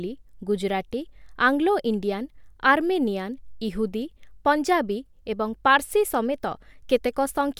Gujarati, Anglo Indian, Armenian, ଇହୁଦୀ, ପଞ୍ଜାବୀ ଏବଂ ପାର୍ସୀ ସମେତ କେତେକ